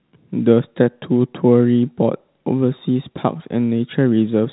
the statutory board oversees parks and nature reserves